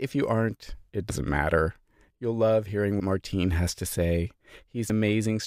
if you aren't, it doesn't matter. You'll love hearing Martín has to say. He's amazing